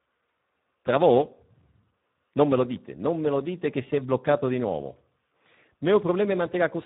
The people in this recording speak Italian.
Travò, non me lo dite, non me lo dite che si è bloccato di nuovo. Meo problema è mantenere la